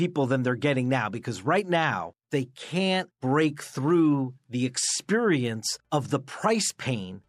people than they're getting now. Because right now, they can't break through the experience of the price pain